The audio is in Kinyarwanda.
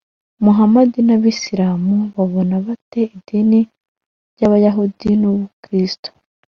muhamadi n’abisilamu babona bate idini ry’abayahudi n’ubukristo?